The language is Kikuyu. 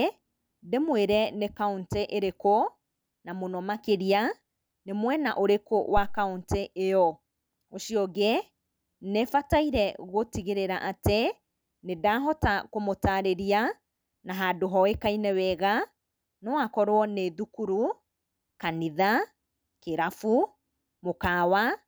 ndĩmwĩre nĩ county ĩrĩkũ, na mũno makĩria, nĩ mwena ũrĩkũ wa county ĩyo. Ũcio ũngĩ, nĩbataire gũtigĩrĩra atĩ, nĩndahota kũmũtaarĩria na handũ hoíkaine weega; no akorwo nĩ thukuru, kanitha, kĩrabu, mũkawa,